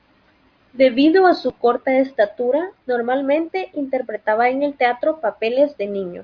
Debido a su corta estatura normalmente interpretaba en el teatro papeles de niño.